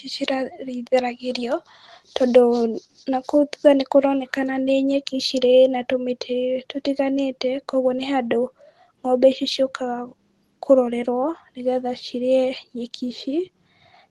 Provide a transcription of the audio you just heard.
ici cirarĩithĩragĩrio, tondũ nakũu thutha nĩkũronekana nĩ nyeki cirĩ na tũmĩtĩ tũtiganĩte kuoguo nĩ handũ ng'ombe ici ciũkaga kũrorerwo nĩgetha cirĩe nyeki ici,